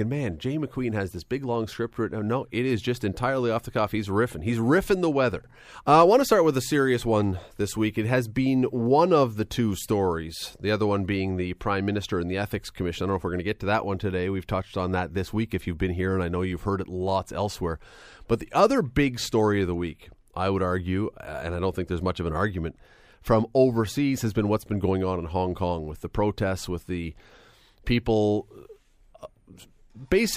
"Man, Jay McQueen has this big long script written," no, it is just entirely off the cuff. He's riffing. He's riffing the weather. Uh, I want to start with a serious one this week. It has been one of the two stories. The other one being the Prime Minister and the Ethics Commission. I don't know if we're going to get to that one today. We've touched on that this week. If you've been here, and I know you've heard it lots elsewhere. But the other big story of the week, I would argue, uh, and I don't think there's much of an argument from overseas has been what's been going on in Hong Kong with the protests, with the people. Uh, basically,